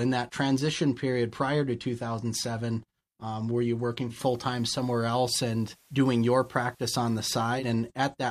in that transition period prior to 2007? Um, were you working full time somewhere else and doing your practice on the side? And at that